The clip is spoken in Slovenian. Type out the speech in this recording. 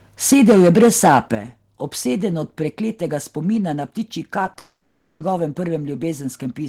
Sedel je brez sape, obseden od prekletega spomina na ptičji kakec njegovem prvem ljubezenskem